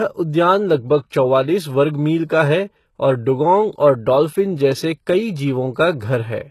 उद्यान लगभग चौवालीस वर्ग मील का है और डुगोंग और डॉल्फ़िन जैसे कई जीवों का घर है।